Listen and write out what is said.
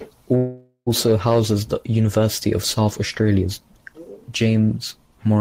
Also houses the University of South Australia's James